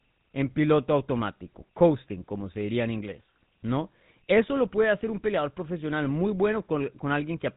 En piloto automático, coasting, como se diría en inglés, ¿no? Eso lo puede hacer un peleador profesional muy bueno con alguien que